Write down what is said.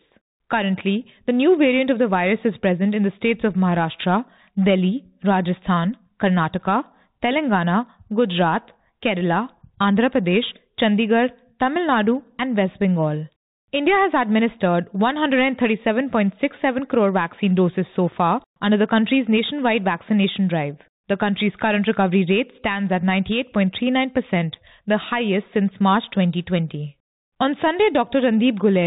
Currently, the new variant of the virus is present in the states of Maharashtra, Delhi, Rajasthan, Karnataka, Telangana, Gujarat, Kerala, Andhra Pradesh, Chandigarh, Tamil Nadu, and West Bengal. India has administered 137.67 crore vaccine doses so far under the country's nationwide vaccination drive. The country's current recovery rate stands at 98.39%, the highest since March 2020. On Sunday, Dr. Randeep